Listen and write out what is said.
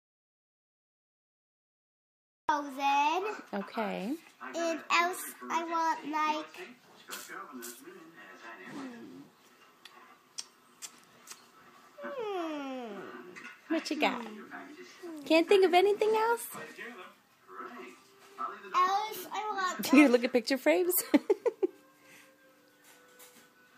Frozen. Okay. And else I want like. Hmm, what you got. Can't think of anything else? Alice, I want. you look at picture frames?